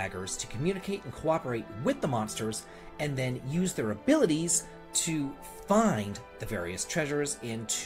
daggers to communicate and cooperate with the monsters, and then use their abilities to find the various treasures and